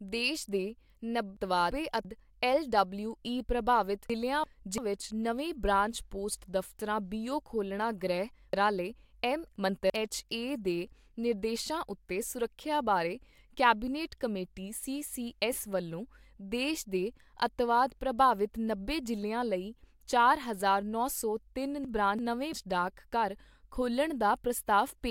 ਦੇਸ਼ ਦੇ ਨੱਬੇ ਅੱਤਵਾਦ ਐੱਲ ਡਬਲਯੂ ਈ ਪ੍ਰਭਾਵਤ ਜ਼ਿਲ੍ਹਿਆਂ ਵਿੱਚ ਨਵੇਂ ਬ੍ਰਾਂਚ ਪੋਸਟ ਦਫਤਰਾਂ ਬੀਓ ਖੋਲ੍ਹਣਾ ਗ੍ਰਹਿ ਮੰਤਰਾਲੇ ਐੱਮ ਐੱਚ ਏ ਦੇ ਨਿਰਦੇਸ਼ਾਂ ਉੱਤੇ ਸੁਰੱਖਿਆ ਬਾਰੇ cabinet committee C C S ਵੱਲੋਂ ਦੇਸ਼ ਦੇ ਅੱਤਵਾਦ ਪ੍ਰਭਾਵਿਤ ਨੱਬੇ ਜਿਲ੍ਹਿਆਂ ਲਈ ਚਾਰ ਹਜ਼ਾਰ ਨੌ ਸੌ ਤਿੰਨ ਨਵੇਂ ਬ੍ਰਾਂਚ ਡਾਕ ਘਰ ਖੋਲ੍ਹਣ ਦਾ ਪ੍ਰਸਤਾਵ